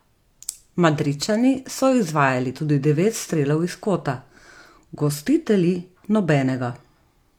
Madridčani so izvajali tudi devet strelov iz kota, gostitelji nobenega.